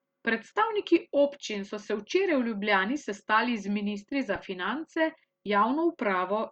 Predstavniki občin so se včeraj v Ljubljani sestali z ministri za finance, javno upravo